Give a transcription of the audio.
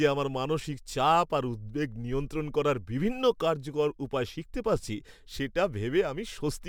যে আমার মানসিক চাপ আর উদ্বেগ নিয়ন্ত্রণ করার বিভিন্ন কার্যকর উপায় শিখতে পারছি, সেটা ভেবে আমি স্বস্তি